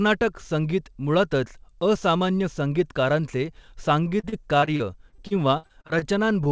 कर्नाटक संगीत मुळातच असामान्य संगीतकारांचे सांगीतिक कार्य किंवा रचनांभोवती